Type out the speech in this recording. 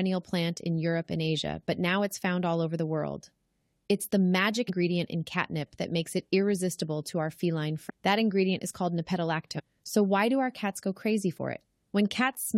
plant in Europe and Asia, but now it's found all over the world. It's the magic ingredient in catnip that makes it irresistible to our feline That ingredient is called nepetalactone. So why do our cats go crazy for it? When cats smell